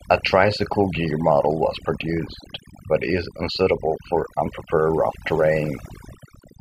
A tricycle-gear model was produced, but is unsuitable for unprepared rough terrain.